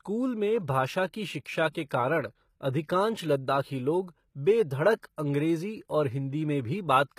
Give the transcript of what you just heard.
school में भाषा की शिक्षा के कारण अधिकांश लद्दाखी लोग बेधड़क अँग्रेजी और हिंदी में भी बात